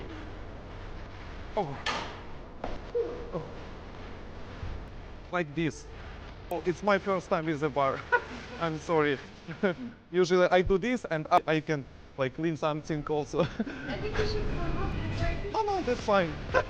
Oh. oh. Like this oh, it's my first time with the bar. I'm sorry. Usually I do this and I can like clean something also. I think you should come up and try Oh no, that's fine.